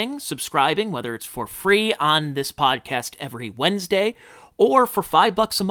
subscribing, whether it's for free on this podcast every Wednesday or for five bucks a